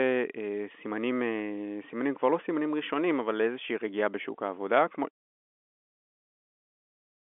סימנים, סימנים כבר לא סימנים ראשונים, אבל לאיזושהי רגיעה בשוק העבודה. כמו, אם אתה שואל אותי, אני חושב ששוק העבודה בארצות הברית הוא